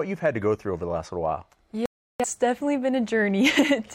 you've had to go through over the last little while. Yeah, it's definitely been a journey to